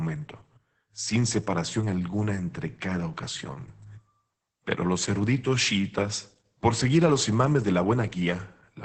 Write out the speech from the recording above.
momento, sin separación alguna entre cada ocasión. Pero los eruditos chiitas, por seguir a los imames de la buena guía, la